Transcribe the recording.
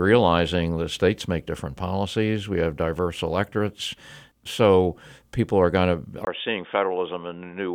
realizing the states make different policies. We have diverse electorates. So people are going to are seeing federalism in a new